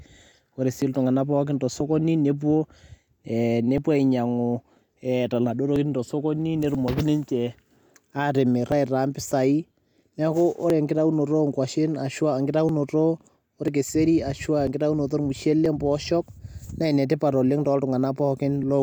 ore sii iltunganak pookin tosokoni, nepuo ainyiang'u inaduoo tokitin tosokoni, netumoki ninche aatimir aitaa mpisai. neeku ore enkitaunoto onkwashen, ashu aa enkitaunoto orkeseri. ashu aa enkitaunoto ormushele. mpooshok naa enetipat oleng tooltunganak pookin